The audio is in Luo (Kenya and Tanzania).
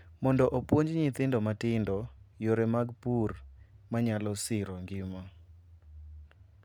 Mondo opuonj nyithindo matindo yore mag pur ma nyalo siro ngima,